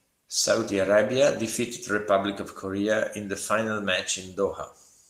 Saudi Arabia defeated Republic of Korea in the final match in Doha.